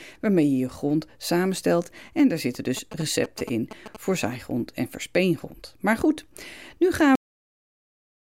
waarmee je je grond samenstelt. En daar zitten dus recepten in voor zaaigrond en verspeengrond. Maar goed, nu gaan